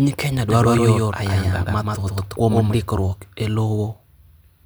Kenya dwaro yor ayanga mathoth kuom ndikruok elowo.